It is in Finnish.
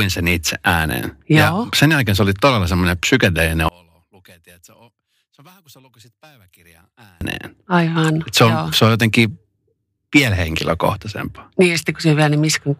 sen itse ääneen. Joo. Ja sen jälkeen se oli todella semmoinen psykedeinen olo lukea, että se on, se on vähän kuin sä lukisit päiväkirjaa ääneen. Aivan, se on, joo. se on jotenkin vielä henkilökohtaisempaa. Niin, ja sitten kun se vielä niin miskin,